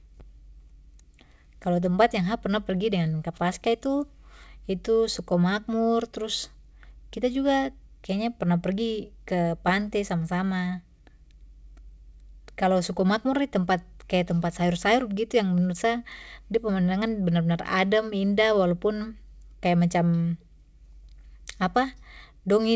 kalo tempat yang sa pernah pergi dengan kak paskah itu itu sukomakmur trus kita juga kayanya pernah pergi ke pante sama sama kalo sukomakmur nih tempat kaya tempat sayur sayur begitu yang menurut sa de pemandangan benar benar adem indah walaupun kaya macam apa dong